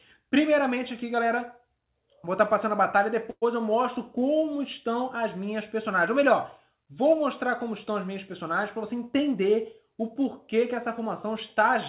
Primeiramente aqui, galera, Vou estar tá passando a batalha e depois eu mostro como estão as minhas personagens. Ou melhor, vou mostrar como estão as minhas personagens para você entender o porquê que essa formação está